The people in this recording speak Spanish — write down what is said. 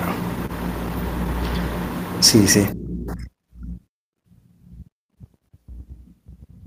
sí, sí.